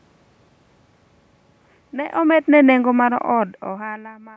ne omedne nengo mar od ohala ma